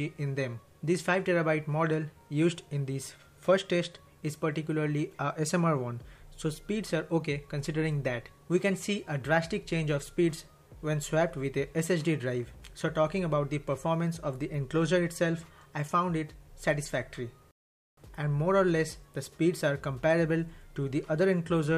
in them. This 5TB model used in this first test is particularly a SMR one, so speeds are okay considering that. We can see a drastic change of speeds when swapped with a SSD drive. So talking about the performance of the enclosure itself, I found it satisfactory and more or less the speeds are comparable to the other enclosures